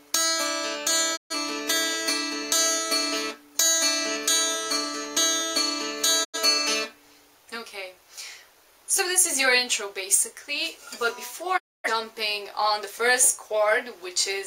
So this is your intro basically, but before jumping on the first chord, which is